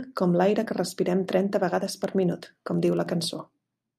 com l'aire que respirem trenta vegades per minut com diu la cançó.